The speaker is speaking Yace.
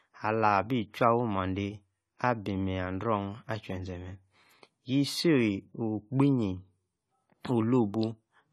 ala-bi, chui, awi-mande abi-meyi, adrun, acheze, mee, yisi, ogbeyi, olobu